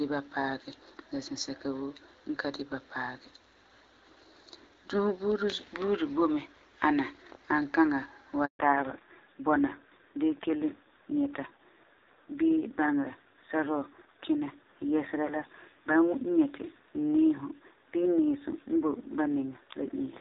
de ba paagɛ la zɛsɛka woo n ka de ba paagɛ. Dusi buuri buuri boi mɛ ana ankaŋa taaba dee kelum nyɛta bii baŋera sarɔɔ kina yɛsera la ba n nyɛti niihum bii niisum n boi ba niŋan la inya.